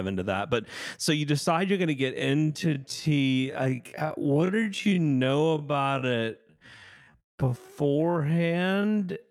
into that. But so you decide you're going to get into tea. Like, what did you know about it beforehand?